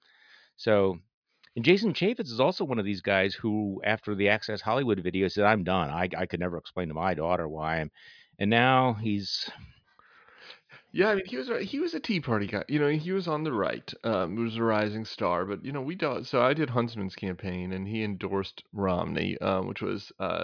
So and Jason Chaffetz is also one of these guys who, after the Access Hollywood video, said, "I'm done. I I could never explain to my daughter why I'm," and now he's. Yeah, I mean, he was he was a Tea Party guy. You know, he was on the right. Um, he was a rising star, but you know, we don't. So I did Huntsman's campaign, and he endorsed Romney, um, which was uh,